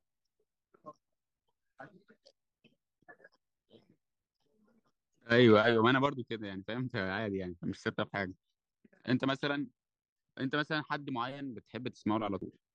ايوه ايوه ما انا برضو كده يعني فهمت عادي يعني مش ثابته في حاجه انت مثلا انت مثلا حد معين بتحب تسمعه على او